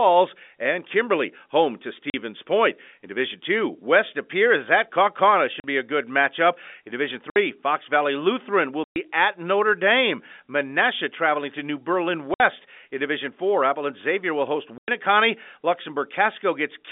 falls and kimberly home to steve Stevens Point. In Division 2, West De Pere is at Kaukauna. Should be a good matchup. In Division 3, Fox Valley Lutheran will be at Notre Dame. Menasha traveling to New Berlin West. In Division 4, Appleton Xavier will host Winneconne. Luxembourg Casco gets